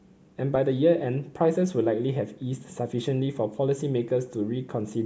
and by the year end prices would likely have eased sufficiently for policymakers to reconsider